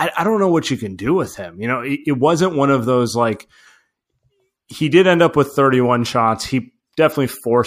I, I, don't know what you can do with him. You know, it, it wasn't one of those like he did end up with 31 shots. He definitely forced